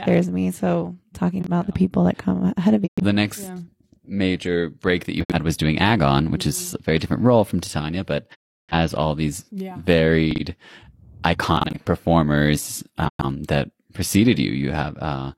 scares me." So talking about yeah. the people that come ahead of you. So the next major break that you had was doing Agon, which mm-hmm. is a very different role from Titania, but has all these yeah. varied, iconic performers um, that preceded you. You have uh,